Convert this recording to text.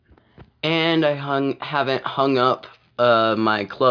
And I hung haven't hung up uh, my